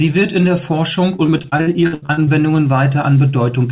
Sie wird in der Forschung und mit all ihren Anwendungen weiter an Bedeutung